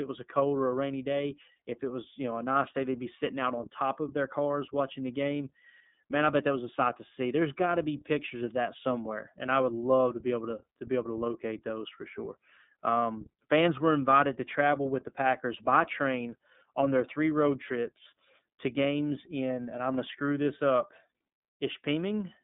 it was a cold or a rainy day. If it was, you know, a nice day, they'd be sitting out on top of their cars watching the game. Man, I bet that was a sight to see. There's got to be pictures of that somewhere, and I would love to be able to to be able to locate those for sure. Um, fans were invited to travel with the Packers by train on their three road trips to games in, and I'm going to screw this up Ishpeming,